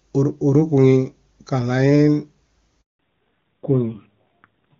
Kuru kuruġuŋiŋ kaɭayen kuŋiŋ.